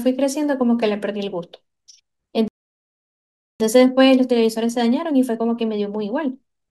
fui creciendo como que le perdí el gusto. Entonces después los televisores se dañaron y fue como que me dio muy igual,